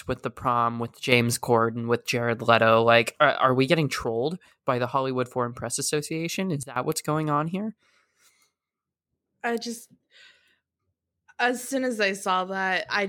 with the prom, with James Corden, with Jared Leto. Like, are, are, we getting trolled by the Hollywood Foreign Press Association? Is that what's going on here? I just, as soon as I saw that, I